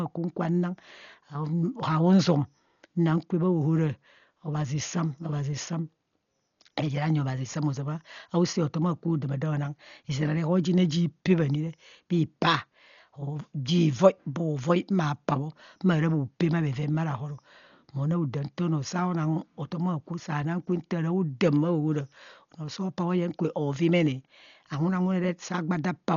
aakwum kwa nang haauzum. Nang kwe bhaohora obhazi sam, obhazi sam. Egbee je re anyi obhazi sam ọ ozana anag hotom akwo hodamadamọ onang izen a reho jin ne ji be ani re bhipaa ji voi bee o voi maa pa bho maa ra bho pema bheven bha rahoro. Manang dam nto anọọ sao nang hotom aakwo saa nang kwe nta ara dam bhaahora enoo sọọ pa bho oyeng kwe, ọọrimene, awune wune re saa gba da paa